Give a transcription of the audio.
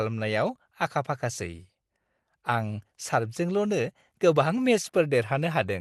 खालामनायाव आखाफाखासै। आं सार्भजोंल'नो गोबां मेचफोर देरहानो हादों।